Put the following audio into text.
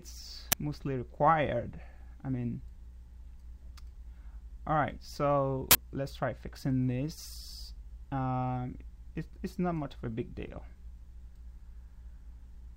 it's mostly required I mean alright so let's try fixing this um, it, it's not much of a big deal